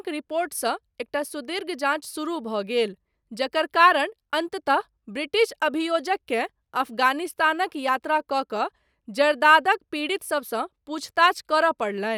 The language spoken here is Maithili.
रिपोर्टसँ एकटा सुदीर्घ जाँच शुरू भऽ गेल, जकर कारण अन्ततः ब्रिटिश अभियोजककेँ अफगानिस्तानक यात्रा कऽ कऽ जरदादक पीड़ित सबसँ पूछताछ करय पड़लनि।